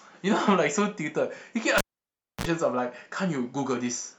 you know I'm like so tilted he kept dimensions I'm like can't you Google this